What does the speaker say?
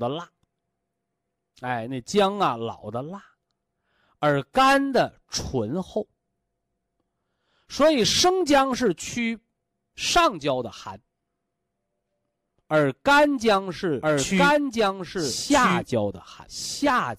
的辣。”哎，那姜啊，老的辣，而干的醇厚。所以，生姜是驱上焦的寒，而干姜是驱下焦的寒。